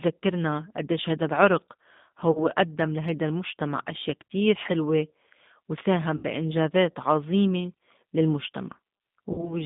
زكِّرنا أدّيش هيدا العرق هوّ أدّم لهيدا المُجتمع أشيا كتير حلوة وساهم بي إنجازات عظيمة لِلمُجتمع